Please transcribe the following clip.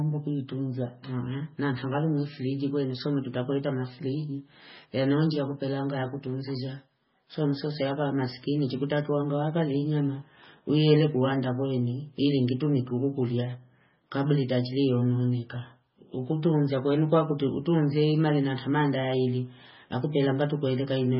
kuhitunza. Na anahangalu kwenye filiji kwenye sumi. Tutakorita mafiliji. Yanonji ya kupelanga ya kutunza jya. Sumi sosa yako masikini. Chikutaki wangu wakali inyama. Uyele kuhanda kwenye. Ili kitu mikugugulia. Kabli tachili yononika. Ukutunza kwenye. Nikuwa kutunza hii mali natamanda mavule. Akupelanga tu kuhileka